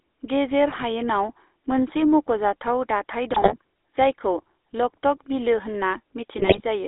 गेजेर हायेनाव मोनसे मख'जाथाव दाथाय दं, जायखौ लकतक बिलो होनना मिथिनाय जायो।